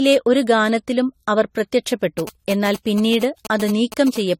ഒരു ഗാനത്തിലും അവർ പ്രത്യക്ഷപ്പെട്ടു, എന്നാൽ പിന്നീട് അത് നീക്കം ചെയ്യപ്പെട്ടു.